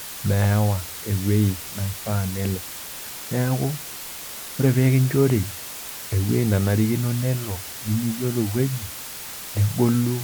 meewa eweji neifaa pee elo ,neeku ore pee kinchori eweji naifaa nelo nimiyiolo eweji negolu